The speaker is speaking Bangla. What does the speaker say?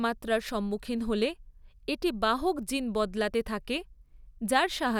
তাপমাত্রার সম্মুখীন হলে এটি বাহক জিন বদলাতে থাকে যার